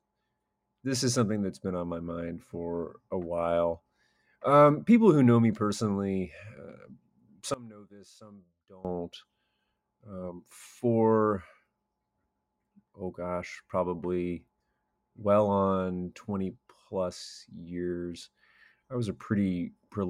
this is something that's been on my mind for a while. Um, people who know me personally, uh, some know this, some don't. Um, for oh gosh, probably well on twenty plus years, I was a pretty